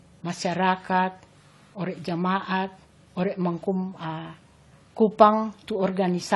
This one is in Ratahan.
masyarakat ore jamaat, ore mangkum kupang tu organisasi